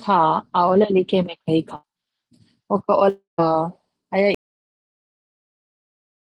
aka ʻaʻole like me kahi kaʻa. o ka aia